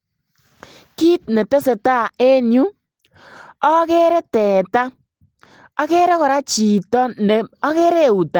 Kit netesee taa en yu okere teta, okere koraa chito ne okere eutab